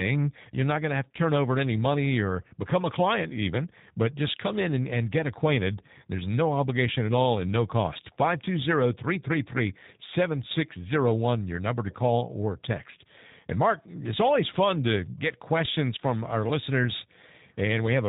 You're not going to have to turn over any money or become a client even, but just come in and, and get acquainted. There's no obligation at all and no cost. 520 333 7601, your number to call call or text. And Mark, it's always fun to get questions from our listeners. And we have a